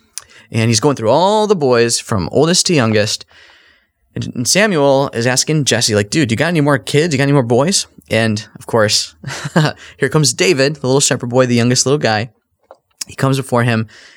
and he's going through all the boys from oldest to youngest. And Samuel is asking Jesse, like, dude, you got any more kids? You got any more boys? And of course, here comes David, the little shepherd boy, the youngest little guy. He comes before him,